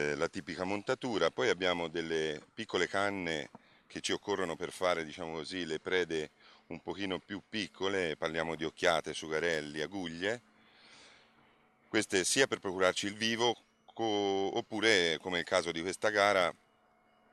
la tipica montatura, poi abbiamo delle piccole canne che ci occorrono per fare diciamo così, le prede un pochino più piccole, parliamo di occhiate, sugarelli, aguglie, queste sia per procurarci il vivo co- oppure come nel caso di questa gara